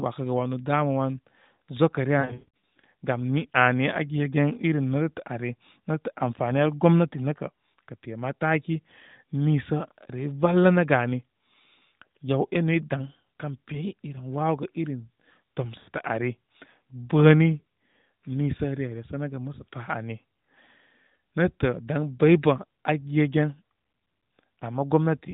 'wakəgə wawo damu wan zwakə' ryə ani. Gam ni ani aa gegen irim netə'tə' ari. Ne'tə'tə' amfani ar gomnati nə' kə' pemataki niisə re e' valə nəgə ani. Yaw e'nu i daŋ, kən pey i ren 'wawogə irin tomsətə' ari, bəni niisə re resənəgə musə pa ani. Netətə' daŋ bəy bə' aa gegen, ama gomnati